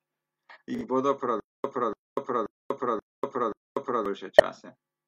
Jih bodo prodali boljše čase?